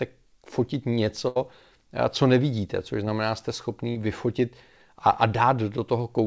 fotit něco, co nevidíte, což znamená, jste schopný vyfotit a, a dát do toho